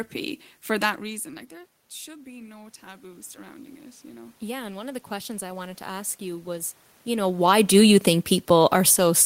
therapy for that reason. Like there should be no taboo surrounding it, you know? Yeah. And one of the questions I wanted to ask you was, you know, why do you think people are so